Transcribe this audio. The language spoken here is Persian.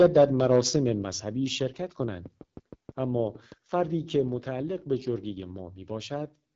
در مراسم مذهبی شرکت کنند. اما فردی که متعلق به جرگی ما می باشد